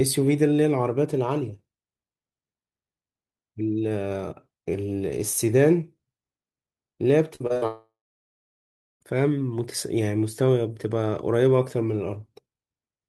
يو في ده اللي هي العربيات العالية ال- ال- السيدان اللي هي بتبقى فاهم متس... يعني مستوية بتبقى قريبة أكتر من الأرض